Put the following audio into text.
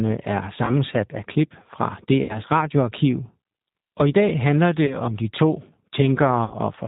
er sammensat af klip fra DR's radioarkiv, og i dag handler det om de to tænkere og